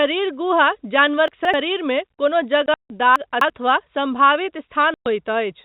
शरीर गुहा, जानवरक शरीरमे कोनो जगह, दाग, अथवा सम्भावित स्थान होइत अछि।